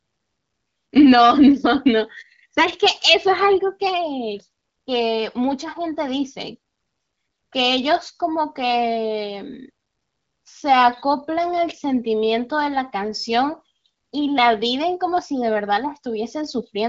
No, no, no. ¿Sabes qué? Eso es algo que, que mucha gente dice, que ellos como que mm, se acoplan al sentimiento de la canción y la viven como si de verdad la estuviesen sufriendo